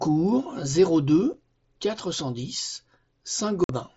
Fressancourt, zéro deux, quatre cent dix Saint-Gobain